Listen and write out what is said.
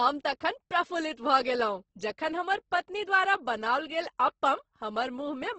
हम तखन प्रफुल्लित भऽ गेलहुँ जखन हमर पत्नी द्वारा बनाओल गेल अप्पम हमर मुँहमे